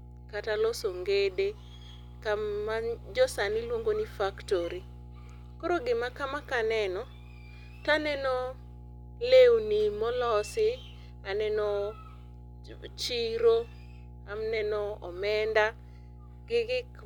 kata loso ongede kama jo sani luongo ni factory. Koro gima kama ka anenen taneno lewni molosi, aneno chiro aneno omenda gi gik